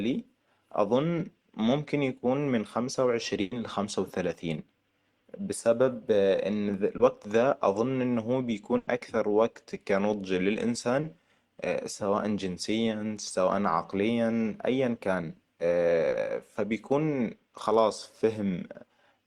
لي اظن ممكن يكون من خمسة وعشرين لخمسة وثلاثين بسبب ان الوقت ذا اظن ان هو بيكون اكثر وقت كنضج للانسان سواء اصجنسيا سوءاً عقليا اياً كان فبيكون خلاص فهم